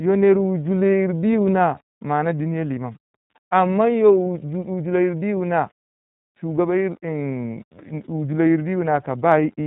yo nere wu julo yir di wuna ma'ana dinyo liman, amma yo wu jilo yir di wuna shugaba yir- in wu julo yir di wuna kaba yi